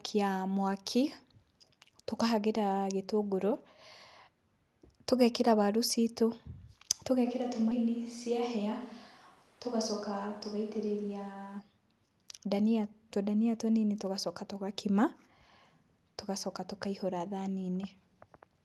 mwaki, tũkahagĩra gĩtũngũrũ, tũgekĩra waru citũ, tũgekĩra tũmaĩ tũnini, ciahĩa tũgacoka tũgaitĩrĩria dania tũdania tũnini tũgacoka tũgakima, tũgacoka tũkaihũra thani-inĩ.